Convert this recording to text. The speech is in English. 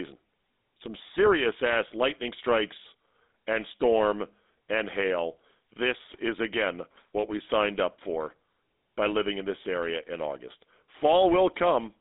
reason. Some serious ass lightning strikes and storm and hail. This is again what we signed up for by living in this area in August. Fall will come,